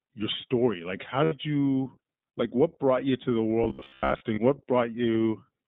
your story. Like, how did you, like, what brought you to the world of fasting? What brought you